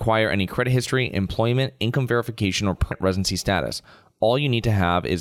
require any credit history, employment, income verification, or permanent residency status. All you need to have is